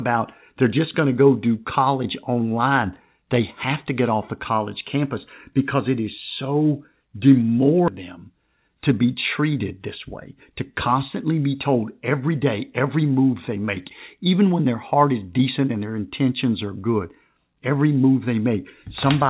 about they're just going to go do college online. They have to get off the college campus because it is so demoralizing them to be treated this way, to constantly be told every day, every move they make, even when their heart is decent and their intentions are good, every move they make, somebody